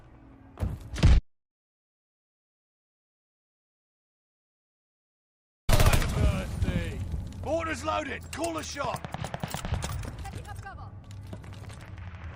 Orders loaded. Call a shot.